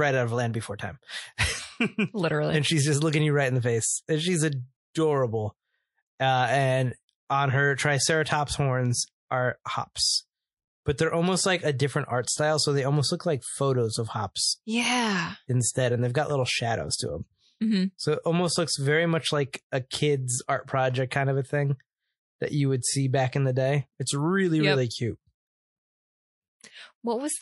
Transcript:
right out of Land Before Time. Literally. and she's just looking you right in the face. And she's adorable. Uh, and on her triceratops horns are hops, but they're almost like a different art style. So they almost look like photos of hops. Yeah. Instead, and they've got little shadows to them. Mm-hmm. So it almost looks very much like a kid's art project kind of a thing that you would see back in the day. It's really, yep. really cute. What was